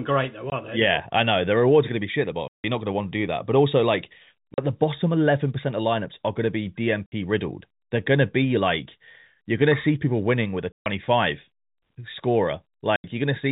great though, are they? Yeah, I know the rewards are gonna be shit at the bottom, you're not gonna want to do that. But also like like the bottom eleven percent of lineups are gonna be DMP riddled. They're gonna be like you're gonna see people winning with a 25 scorer. Like you're gonna see